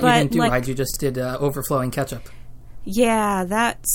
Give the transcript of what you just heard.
but, you didn't do like, rides; you just did uh, overflowing ketchup. Yeah, that